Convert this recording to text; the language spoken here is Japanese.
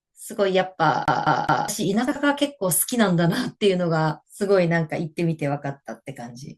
すごいやっぱ、私田舎が結構好きなんだなっていうのが、すごいなんか行ってみて分かったって感じ。